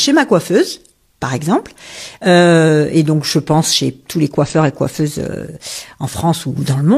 chez ma coiffeuse, par exemple. Euh, et donc, je pense chez tous les coiffeurs et coiffeuses euh, en France ou dans le